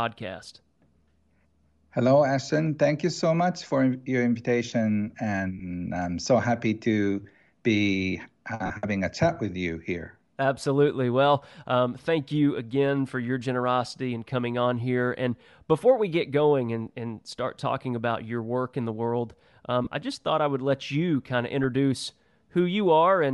podcast. Hello, Ashton. Thank you so much for your invitation, and I'm so happy to be uh, having a chat with you here. Absolutely. Well, um, thank you again for your generosity and coming on here. And before we get going and, and start talking about your work in the world, um, I just thought I would let you kind of introduce who you are and,